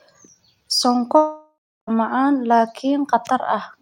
Sonkortu macaan laakiin khatar ah.